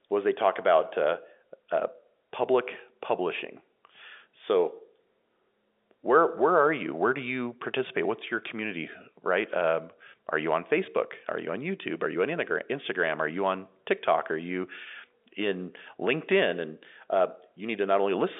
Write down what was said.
was they talk about uh, uh, public publishing. So where where are you? Where do you participate? What's your community? Right? Um, are you on Facebook? Are you on YouTube? Are you on Instagram? Are you on TikTok? Are you in LinkedIn? And uh, you need to not only list